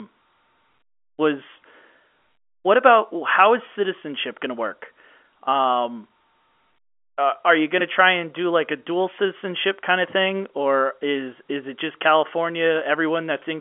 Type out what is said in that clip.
was what about how is citizenship going to work? Um, uh, are you going to try and do like a dual citizenship kind of thing, or is is it just California? Everyone that's in